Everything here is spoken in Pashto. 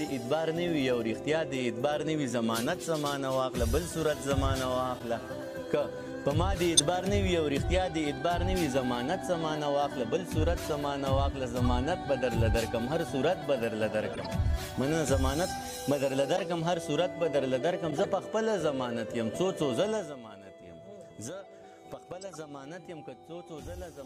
د اعتبار نه وي او رښتیا د اعتبار نه وي ضمانت زمانه واخله بل صورت زمانه واخله که په ما د اعتبار نه وي او رښتیا د اعتبار نه وي ضمانت زمانه واخله بل صورت زمانه واخله ضمانت بدر لدرکم هر صورت بدر لدرکم من ضمانت بدر لدرکم هر صورت بدر لدرکم زه په خپل ضمانت يم څو څو زله ضمانت يم زه په خپل ضمانت يم که څو څو زله